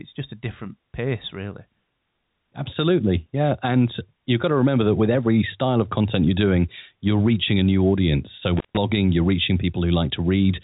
it's just a different pace, really. Absolutely. Yeah. And you've got to remember that with every style of content you're doing, you're reaching a new audience. So blogging, you're reaching people who like to read.